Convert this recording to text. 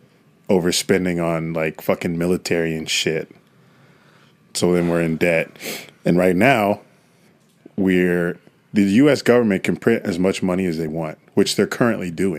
overspending on like fucking military and shit. So then we're in debt. And right now, we're the US government can print as much money as they want, which they're currently doing.